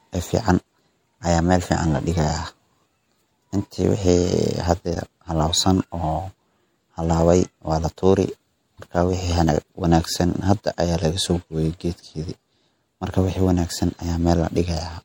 ee fican aya mel fican ladigaa intee wixi hada xalabsan oo xalaway waa la turiii marka wixi wanagsan hada aya laga sogoyey getkedi marka wixi wanagsan aya mel ladigaya